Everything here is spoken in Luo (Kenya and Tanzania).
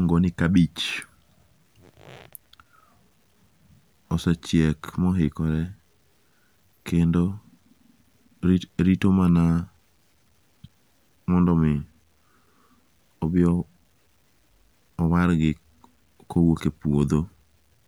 iluongo' ni kabich asechiek moikore kendo rito mana mondo mi obiyo wargi kuwuok e puotho